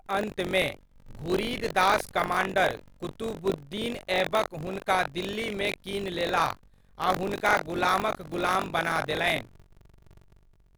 अन्तमे, घुरिद दास कमाण्डर कुतुबुद्दीन ऐबक हुनका दिल्लीमे कीन लेलाह, आ हुनका गुलामक गुलाम बना देलनि।